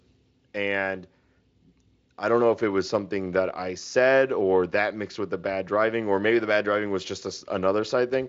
and I don't know if it was something that I said or that mixed with the bad driving, or maybe the bad driving was just a, another side thing.